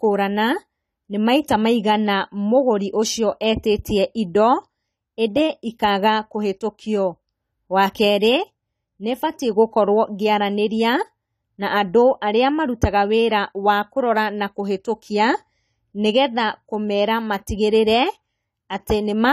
ngĩkũrana nĩ maita maigana mũgũri ũcio etĩtie indo ĩndĩ ikaga kũhĩtũkio. Wa kerĩ, nĩbatiĩ gũkorwo ngĩaranĩria na andũ arĩa marutaga wĩra wa kũrora na kũhĩtũkia, nĩgetha kũmera matigĩrĩre atĩ